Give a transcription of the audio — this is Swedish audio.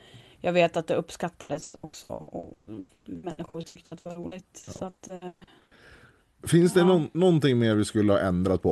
jag vet att det uppskattades också och människor tyckte att det var roligt. Ja. Så att, eh, Finns det ja. någon, någonting mer vi skulle ha ändrat på